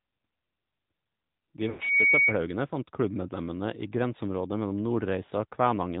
De verste søppelhaugene fant klubbmedlemmene i grenseområdet mellom Nordreisa, Kvænangen